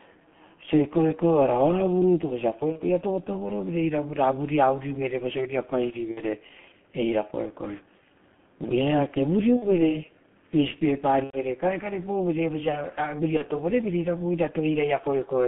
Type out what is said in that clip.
oisio oarava rutu kokoe ia toupae, ovutarovuia vuria ourivae vosia oiraia pairirere era koekoe. Uva eake ruriuvere apeisi piepaivere, karekare pauvere vosia vuria tovore vere oirato eira ia koekoe